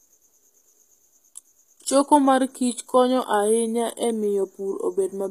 Choko mor kich konyo ahinya e miyo pur obed